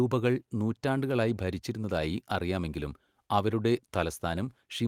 അലൂപകൾ നൂറ്റാണ്ടുകളായി ഭരിച്ചിരുന്നതായി അറിയാമെങ്കിലും അവരുടെ തലസ്ഥാനം